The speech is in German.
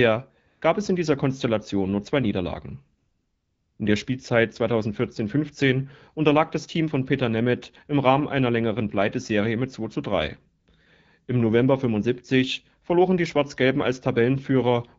bisher gab es in dieser Konstellation nur zwei Niederlagen. In der Spielzeit 2014-15 unterlag das Team von Peter Nemeth im Rahmen einer längeren Pleiteserie mit 2 zu 3. Im November 75 verloren die Schwarz-Gelben als Tabellenführer